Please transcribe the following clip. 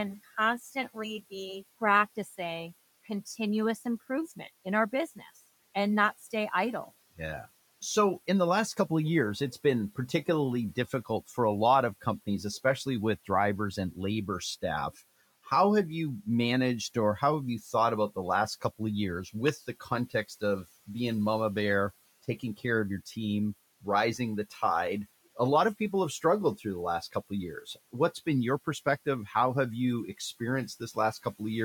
constantly be practicing continuous improvement in our business and not stay idle. Yeah. So, in the last couple of years, it's been particularly difficult for a lot of companies, especially with drivers and labor staff. How have you managed or how have you thought about the last couple of years with the context of being mama bear, taking care of your team, rising the tide? a lot of people have struggled through the last couple of years. What's been your perspective? How have you experienced this last couple of